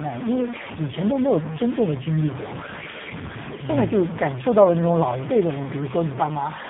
难，因为以前都没有真正的经历过，现在就感受到了那种老一辈的人，比如说你爸妈，